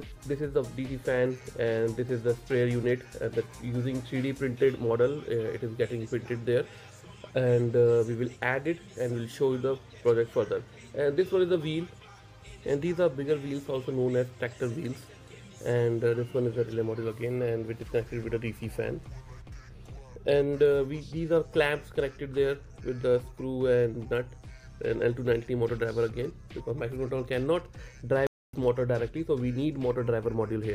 this is the DC fan and this is the sprayer unit uh, that using 3D printed model uh, it is getting printed there and uh, we will add it and we'll show you the project further and this one is the wheel and these are bigger wheels also known as tractor wheels and uh, this one is the relay model again and which is connected with a DC fan and uh, we, these are clamps connected there with the screw and nut an L290 motor driver again because microcontroller cannot drive motor directly so we need motor driver module here